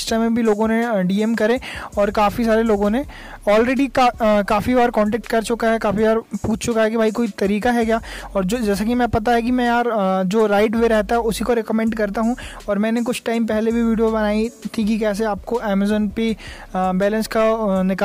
Insta में भी लोगों ने डीएम करे और काफ़ी सारे लोगों ने ऑलरेडी का, काफ़ी बार कांटेक्ट कर चुका है काफ़ी बार पूछ चुका है कि भाई कोई तरीका है क्या और जो जैसा कि मैं पता है कि मैं यार जो राइट वे रहता है उसी को रिकमेंड करता हूँ और मैंने कुछ टाइम पहले भी वीडियो बनाई थी कि कैसे आपको अमेज़ोन पे बैलेंस का निकालना